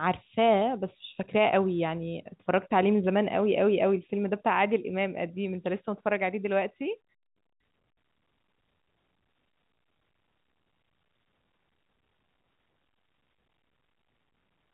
عارفاه بس مش فاكراه قوي يعني اتفرجت عليه من زمان قوي قوي قوي الفيلم ده بتاع عادل إمام قديم أنت لسه متفرج عليه دلوقتي؟